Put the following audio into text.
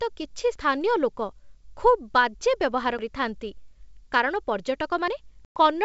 କିଛି ସ୍ଥାନୀୟ ଲୋକ ଖୁବ୍ ବାଜେ ବ୍ୟବହାର କରିଥାନ୍ତି କାରଣ ପର୍ଯ୍ୟଟକମାନେ କନ୍ନଡ଼